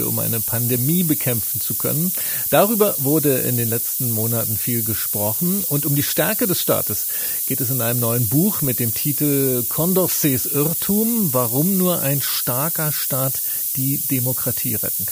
um eine Pandemie bekämpfen zu können. Darüber wurde in den letzten Monaten viel gesprochen. Und um die Stärke des Staates geht es in einem neuen Buch mit dem Titel Condorcets Irrtum, warum nur ein starker Staat die Demokratie retten